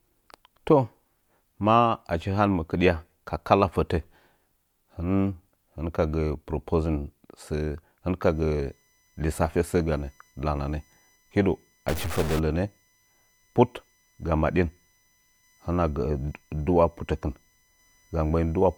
Toh ma achi han mɨ kɨɗga ka kala fətə hɨn hɨnka gə prəposing sə hɨn ka gə lissafa sə ganə lanənə hidəu achi fədə lənə pu ga maɗin hɨnə gə adlia putəkɨn ga gbə'in duwa